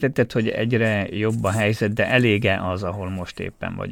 említetted, hogy egyre jobb a helyzet, de elége az, ahol most éppen vagyunk?